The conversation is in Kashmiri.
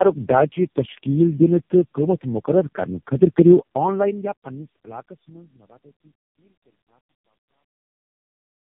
ڈھانٛچہِ تشکیٖل دِنہٕ تہٕ قۭمتھ مُقرر کرنہٕ خٲطرٕ کٔرِو آن لاین یا پنٛنِس علاقس منٛز نباتٲتی تیٖل کٮ۪ن باقٕے کامیاب کارٕبارن ہنٛد